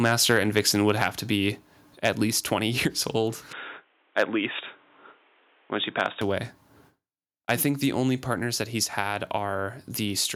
master and Vixen would have to be at least 20 years old, at least, when she passed away. I think the only partners that he's had are the stray